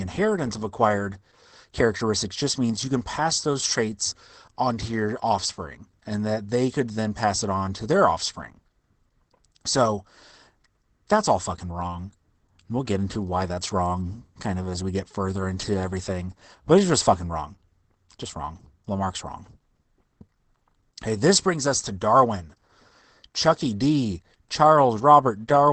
inheritance of acquired characteristics just means you can pass those traits onto your offspring and that they could then pass it on to their offspring. So that's all fucking wrong. we'll get into why that's wrong kind of as we get further into everything, but it's just fucking wrong. Just wrong. Lamarck's wrong. Hey, this brings us to Darwin. Chucky D. Charles Robert Darwin,